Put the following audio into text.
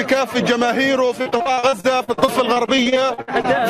بكافة جماهيره في قطاع غزة في الضفة الغربية